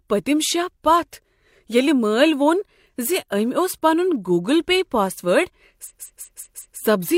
پٔتم شاہ پتھ ییٚلہ مٲلۍ ووٚن ز أمۍ اوس پنن گوگٕل پے پاس وٲرڈ سبزی